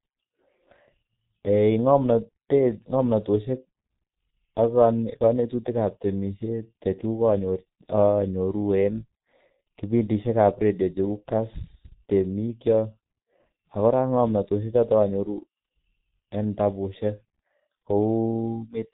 Eiy ng'omnatet ak ng'omnatosiekak konetuitk ab temisiet chechuk anyoru en kipindishek ab radio cheu KASS temikyok ak kora ng'omnatosiek choto anyoru en kitabusiek, kou miten